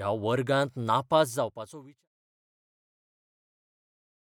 ह्या वर्गांत नापास जावपाचो विचार भंयान कडकड हाडटा म्हाका.